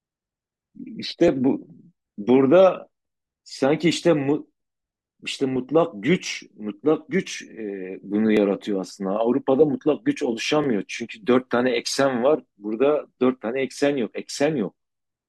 İşte bu burada sanki işte mu- İşte mutlak güç, mutlak güç e, bunu yaratıyor aslında. Avrupa'da mutlak güç oluşamıyor. Çünkü dört tane eksen var. Burada dört tane eksen yok. Eksen yok.